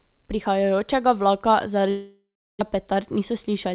Prihajajočega vlaka zaradi petard niso slišali.